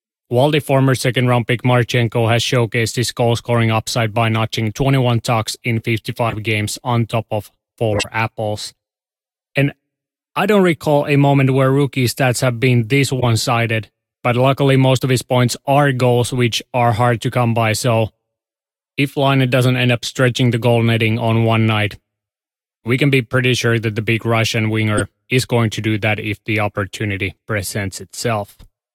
While the former second round pick Marchenko has showcased his goal scoring upside by notching 21 tucks in 55 games on top of four apples. And I don't recall a moment where rookie stats have been this one sided, but luckily most of his points are goals which are hard to come by, so if Laine doesn't end up stretching the goal netting on one night, we can be pretty sure that the big Russian winger is going to do that if the opportunity presents itself.